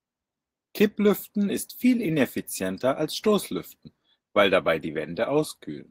Kipplüften ist viel ineffizienter als Stoßlüften, weil dabei die Wände auskühlen.